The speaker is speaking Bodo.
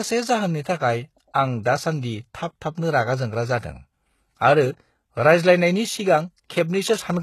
माखासे जाहोननि थाखाय, आं दासान्दि थाब-थाबनो रागा जोंग्रा जादों आरो रायज्लायनायनि सिगां खेबनैसो